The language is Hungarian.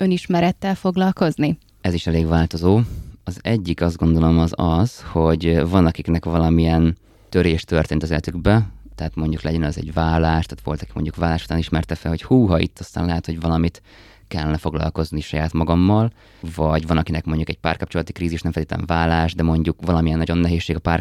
önismerettel foglalkozni? Ez is elég változó. Az egyik azt gondolom az az, hogy van akiknek valamilyen törés történt az életükbe, tehát mondjuk legyen az egy vállás, tehát volt, aki mondjuk vállás után ismerte fel, hogy húha, itt aztán lehet, hogy valamit kellene foglalkozni saját magammal, vagy van, akinek mondjuk egy párkapcsolati krízis, nem feltétlenül vállás, de mondjuk valamilyen nagyon nehézség a